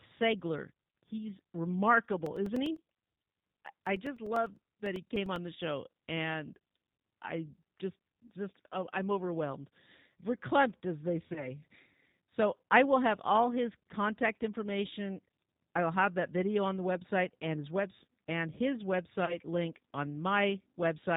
Segler. He's remarkable, isn't he? I just love that he came on the show, and I just just uh, I'm overwhelmed, verklempt as they say. So I will have all his contact information. I will have that video on the website and his webs and his website link on my website,